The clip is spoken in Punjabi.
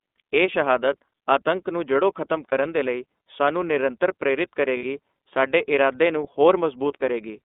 ਇਹ ਸ਼ਹਾਦਤ, ਆਤੰਕ ਨੂੰ ਜੜ੍ਹੋਂ ਖ਼ਤਮ ਕਰਨ ਦੇ ਲਈ ਸਾਨੂੰ ਨਿਰੰਤਰ ਪ੍ਰੇਰਿਤ ਕਰੇਗੀ, ਸਾਡੇ ਇਰਾਦੇ ਨੂੰ ਹੋਰ ਮਜ਼ਬੂਤ ਕਰੇਗੀ।